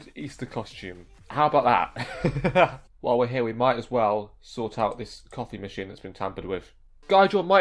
Easter costume? How about that? While we're here, we might as well sort out this coffee machine that's been tampered with. Guide your